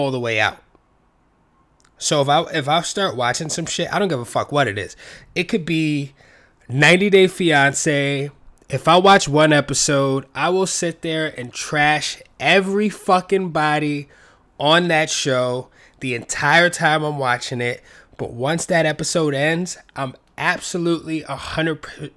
all the way out. So if I if I start watching some shit, I don't give a fuck what it is. It could be 90 Day Fiance. If I watch one episode, I will sit there and trash every fucking body on that show the entire time I'm watching it. But once that episode ends, I'm absolutely 100